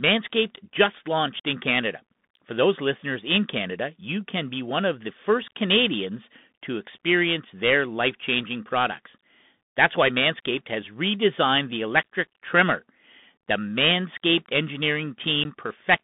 Manscaped just launched in Canada. For those listeners in Canada, you can be one of the first Canadians to experience their life changing products. That's why Manscaped has redesigned the electric trimmer. The Manscaped engineering team perfected